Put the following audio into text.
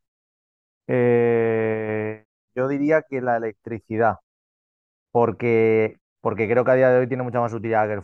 Eh, yo diría que la electricidad, porque, porque creo que a día de hoy tiene mucha más utilidad que el